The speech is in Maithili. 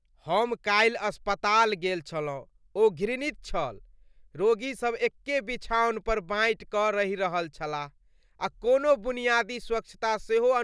हम कालि अस्पताल गेल छलहुँ ओ घृणित छल। रोगी सब एक्के बिछाओन पर बाँटि कऽरहि रहल छलाह आ कोनो बुनियादी स्वच्छता सेहो